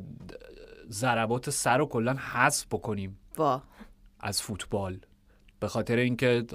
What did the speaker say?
ضربات سر رو کلا حذف بکنیم وا. از فوتبال به خاطر اینکه